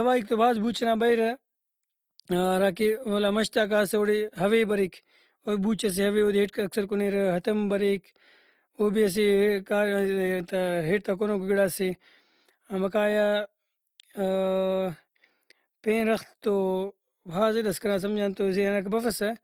دوائیک تو بھاز بُوچ ئنا بریرہ ہراکہ ولا مش تا کاسہ اوڑے ہوے بریک او بُوچ سے ہوے اودے ہیٹک اکثر کنیرہ ہتم بریک او بھی اسہ ہیٹ تا کنوکو گڑاسے ہاں بقایا پین درخت تو بھازے داسہ کنا سمجھان تو ذہنا کہ بفسہ